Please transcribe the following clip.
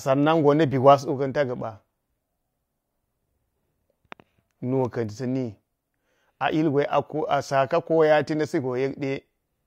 saman go na bi gwaswi kanta gapa. nukan sani a ilgwe a saka koyati nasiko yelede